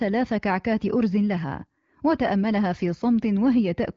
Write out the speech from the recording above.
ثلاث كعكات أرز لها وتأملها في صمت وهي تأكل